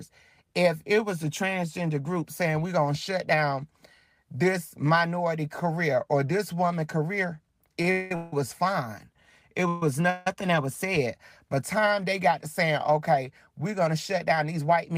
If it was a transgender group saying we're going to shut down this minority career or this woman career, it was fine. It was nothing that was said. But time they got to saying, okay, we're going to shut down these white